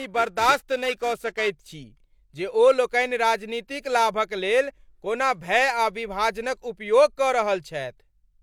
ई बर्दाश्त नहि कऽ सकैत छी जे ओ लोकनि राजनीतिक लाभक लेल कोना भय आ विभाजनक उपयोग कऽ रहल छथि।